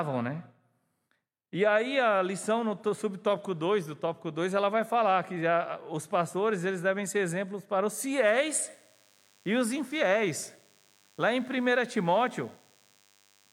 né? E aí a lição no subtópico 2, do tópico 2, ela vai falar que os pastores, eles devem ser exemplos para os fiéis e os infiéis. Lá em 1 Timóteo,